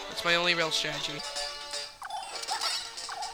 That's my only real strategy.